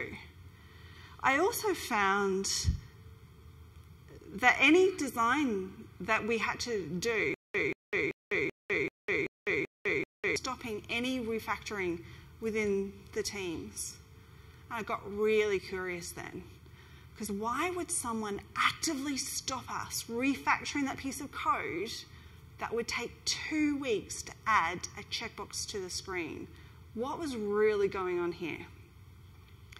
I also found that any design that we had to do stopping any refactoring within the teams. And I got really curious then. Because why would someone actively stop us refactoring that piece of code that would take two weeks to add a checkbox to the screen? What was really going on here?